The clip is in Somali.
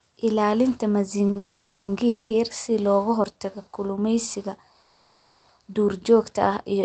Ilaalinta Mazingir Si looga hortago kalluumeysiga duurjoogta ah iyo